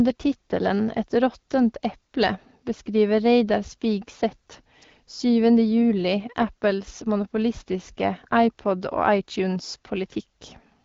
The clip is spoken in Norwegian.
Under tittelen «Et råttent eple» beskriver Reidar Spigseth 7. juli Apples monopolistiske iPod- og iTunes-politikk.